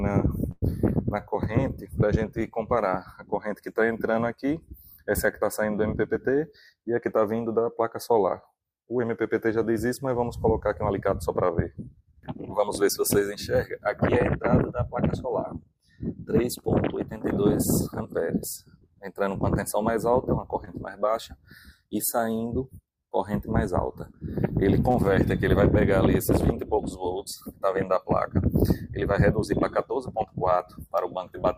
na, na corrente para a gente comparar a corrente que está entrando aqui, essa é a que está saindo do MPPT e a que está vindo da placa solar. O MPPT já diz isso, mas vamos colocar aqui um alicate só para ver. Vamos ver se vocês enxergam. Aqui é a entrada da placa solar, 3.82 amperes entrando com a tensão mais alta, uma corrente mais baixa, e saindo corrente mais alta. Ele converte aqui, ele vai pegar ali esses 20 e poucos volts que está vindo da placa, ele vai reduzir para 14.4 para o banco de